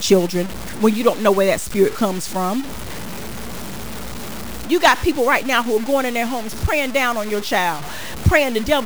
children when you don't know where that spirit comes from. You got people right now who are going in their homes praying down on your child, praying the devil's